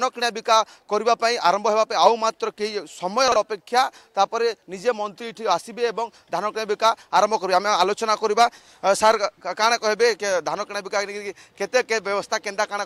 কিনা বিকা করা আরম্ভ হওয়া আউ মাত্র কেই সময়ের অপেক্ষা তাপরে নিজে মন্ত্রী এটি আসবে এবং ধান কিনা বিকা আরম্ভ করবে আমি আলোচনা করা স্যার কাণ কে ধান কিনা বিকা কেতে কে ব্যবস্থা কেনা কাণ